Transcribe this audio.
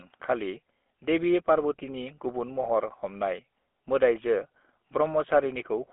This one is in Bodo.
खालि, देवी पार्वतीनि गुबुन महर हमनाय, मोदाइजो ब्रह्मचारिणीखौ